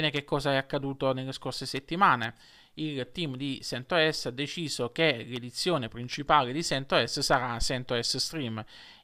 che cosa è accaduto nelle scorse settimane il team di CentOS ha deciso che l'edizione principale di CentOS sarà CentOS Stream